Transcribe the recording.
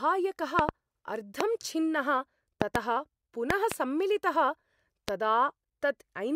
सहायकः अर्धं छिन्नः ततः पुनः सम्मिलितः तदा तत्